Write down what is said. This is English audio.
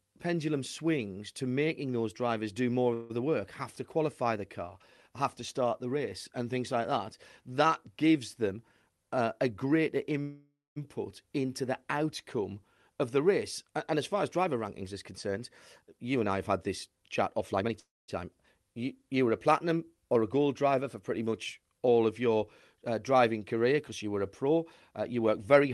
pendulum swings to making those drivers do more of the work, have to qualify the car, have to start the race, and things like that. That gives them uh, a greater input into the outcome of the race. And as far as driver rankings is concerned, you and I have had this chat offline many times. You, you were a platinum or a gold driver for pretty much all of your uh, driving career because you were a pro. Uh, you worked very